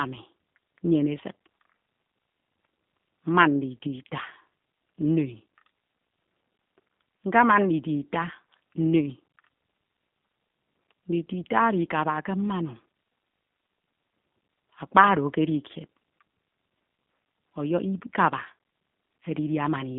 ami nnyene esid mman ndito ita nnoe ndito ita oro ikaba ke mmano akpa oro ekedi kied oyokho ikaba edidi amana